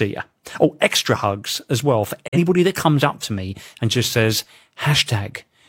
you. Oh, extra hugs as well for anybody that comes up to me and just says hashtag